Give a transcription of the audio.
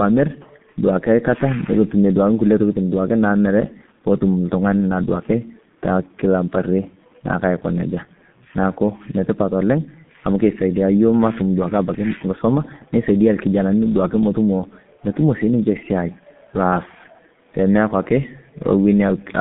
notum sii lkijananii siai loaz pemewenii